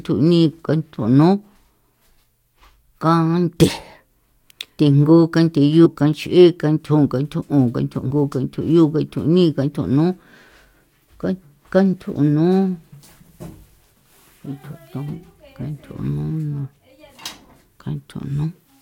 kanthon ni, kanthon nu, kanthe, kanthe jngu, kanthe yu, kanch'e, kantjon, kanthjo 'on, kanthjon jngu, kanthjon yu, kanthjon ni, kanthjon nu, ka kanthjon nu, kanthjon, kanthjon nu,